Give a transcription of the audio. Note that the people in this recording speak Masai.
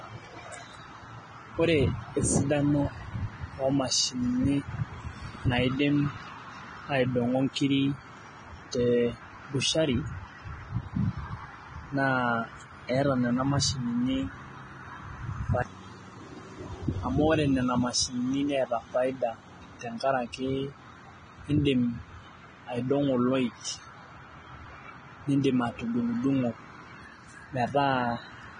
Ore esidano omashinini naidim aidong'o nkiri te bushari, naa eeta nena mashinini amu ore nena mashinini neeta faida tenkaraki idim aidong'o iloik. Idim atudung'dung'o metaa